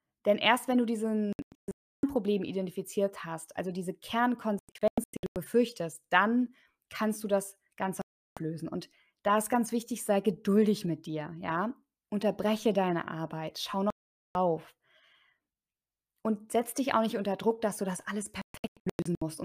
Denn erst wenn du diesen, dieses Kernproblem identifiziert hast, also diese Kernkonsequenz, die du befürchtest, dann kannst du das Ganze auflösen. Und da ist ganz wichtig, sei geduldig mit dir, ja. Unterbreche deine Arbeit, schau drauf, und setz dich auch nicht unter Druck, dass du das alles perfekt lösen musst und